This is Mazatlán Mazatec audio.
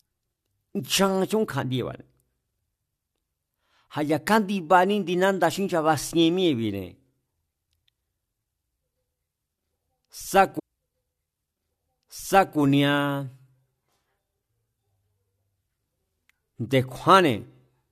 nchan chún kja̱ndieba̱ne̱, a̱ ya̱ kándibaní nanda xí nchabasien míée̱bi̱ne̱, sá ku̱nia nde̱kjúánne̱,